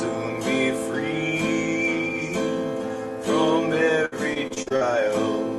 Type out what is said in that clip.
soon?